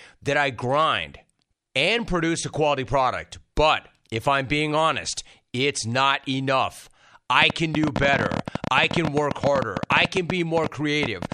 that I grind and produce a quality product. But if I'm being honest, it's not enough. I can do better. I can work harder. I can be more creative,